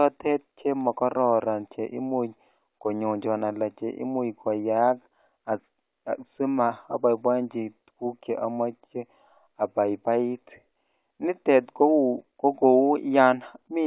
chotet chemokororon cheimuch konyonjon alaa cheimuch koyaak asimoboiboenchi tukuk cheomoche abaibait, nitet ko kouu yon